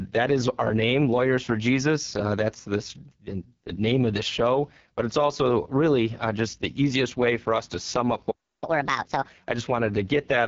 that is our name, Lawyers for Jesus. Uh, that's this the name of the show, but it's also really uh, just the easiest way for us to sum up what we're about. So I just wanted to get that